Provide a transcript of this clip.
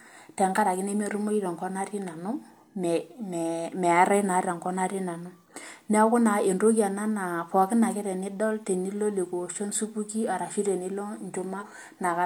naa metumoyu tenkop natii nanu maatae naa tenkop natii nanu. neeku naa entoki ena naa ookin ake tenidol tenilo lekwa oshon supuki orashu tenilo inchman inakata